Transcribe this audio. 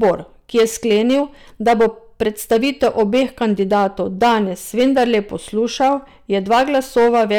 zbor, ki je sklenil, da bo predstavitev obeh kandidatov danes vendarle poslušal, je dva glasova